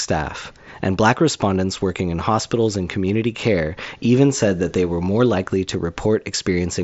staff, and black respondents working in hospitals and community care even said that they were more likely to report experiencing